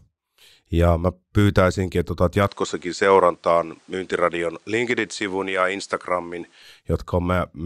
Ja mä pyytäisinkin, että otat jatkossakin seurantaan Myyntiradion LinkedIn-sivun ja Instagramin, jotka on